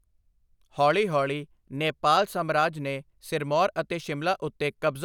ਹੌਲੀ ਹੌਲੀ, ਨੇਪਾਲ ਸਾਮਰਾਜ ਨੇ ਸਿਰਮੌਰ ਅਤੇ ਸ਼ਿਮਲਾ ਉੱਤੇ ਕਬਜ਼ਾ